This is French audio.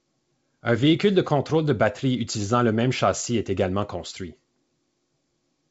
Un véhicule de contrôle de batterie utilisant le même châssis est également construit.